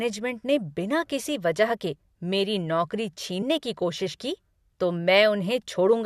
management ने बिना किसी वजह के मेरी नौकरी छीनने की कोशिश की, तो मैं उन्हें छोड़ूँगा